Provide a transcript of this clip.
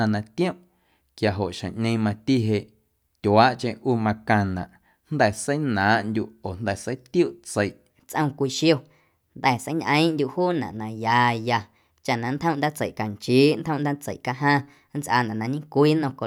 na tiomꞌ quiajoꞌ xjeⁿꞌñeeⁿ mati jeꞌ tyuaaꞌcheⁿ ꞌu macaⁿnaꞌ jnda̱ seinaaⁿꞌndyuꞌ oo jnda̱ seitiuꞌ tseiꞌ tsꞌom cwii xio jnda̱ seiñꞌeeⁿꞌndyuꞌ juunaꞌ ya ya chaꞌ na nntjomꞌ ndaatseiꞌ canchiiꞌ nntjomꞌ ndaatseiꞌ cajaⁿ nntsꞌaanaꞌ ñecwii nnom